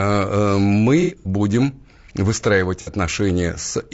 э, мы будем выстраивать отношения с